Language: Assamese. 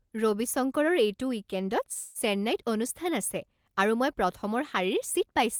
ৰবি শংকৰৰ এইটো উইকেণ্ডত চেন্নাইত অনুষ্ঠান আছে আৰু মই প্ৰথমৰ শাৰীৰ ছীট পাইছোঁ!